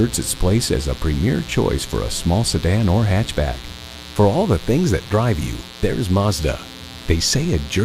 its place as a premier choice for a small sedan or hatchback. For all the things that drive you, there's Mazda. They say a journey